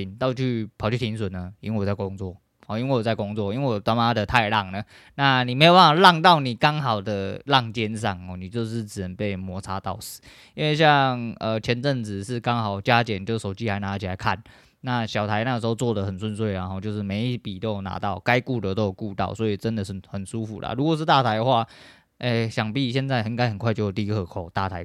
平，倒去跑去停损呢？因为我在工作，哦，因为我在工作，因为我他妈的太浪了。那你没有办法浪到你刚好的浪尖上哦，你就是只能被摩擦到死。因为像呃前阵子是刚好加减，就手机还拿起来看。那小台那时候做的很顺遂，然后就是每一笔都有拿到，该顾的都有顾到，所以真的是很舒服啦。如果是大台的话，哎，想必现在应该很快就有第一个口大台